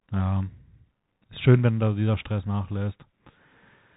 Ja, ist schön, wenn da dieser Stress nachlässt.